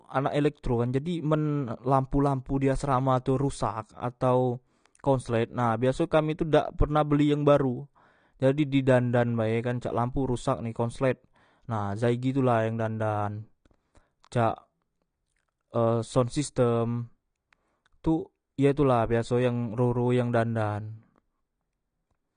anak elektro kan jadi men lampu lampu di asrama tu rusak atau konslet nah biaso kami tu dak pernah beli yang baru jadi didandan bae kan cak lampu rusak ni konslet nah zaigi tu la yang dandan cak e sonsistem tu ye tula biasoe yang ro ro yang dan dan